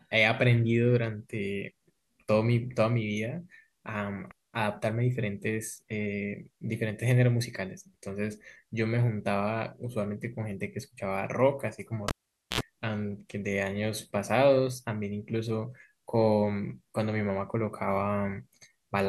he aprendido durante todo mi, toda mi vida a a adaptarme a diferentes, eh, diferentes géneros musicales. Entonces, yo me juntaba usualmente con gente que escuchaba rock, así como am, que de años pasados, también incluso con, cuando mi mamá colocaba